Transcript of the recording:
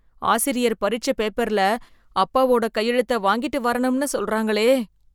ஆசிரியர் பரிட்சை பேப்பர்ல, அப்பாவோட கையெழுத்தை வாங்கிட்டு வரணும்னு சொல்றாங்களே...